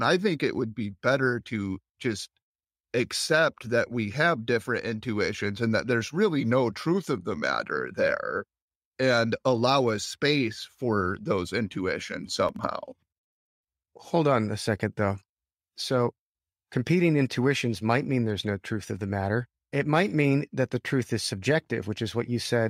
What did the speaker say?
I think it would be better to just accept that we have different intuitions and that there's really no truth of the matter there and allow a space for those intuitions somehow. Hold on a second, though. So Competing intuitions might mean there's no truth of the matter. It might mean that the truth is subjective, which is what you said